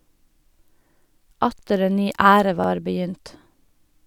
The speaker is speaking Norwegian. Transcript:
Atter en ny ære var begynt.